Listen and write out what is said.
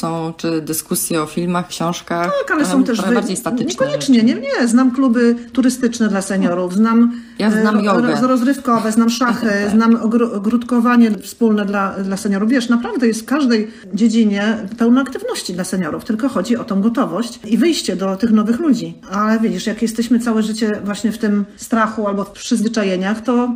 są czy dyskusje o filmach, książkach. Tak, ale są też wy... bardziej statyczne. Niekoniecznie, rzeczy. nie, nie. Znam kluby turystyczne dla seniorów, znam ja znam e, jogę. rozrywkowe, znam szachy, znam ogródkowanie wspólne dla, dla seniorów. Wiesz, naprawdę jest w każdej dziedzinie pełno aktywności dla seniorów, tylko chodzi o tą gotowość i wyjście do tych nowych ludzi. Ale widzisz, jak jesteśmy całe życie właśnie w tym strachu albo w przyzwyczajeniach, to